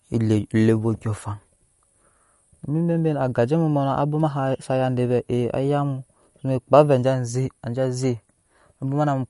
elee ovɛ odɔŋ afaŋ embe-mbe ne agaje ambɔ-mbɔnɔ abwoma sa-sa ya de vɛ a aya mu so bwe jo kpaa avɛ anje anziŋ anje aze abwoma mu bwe zo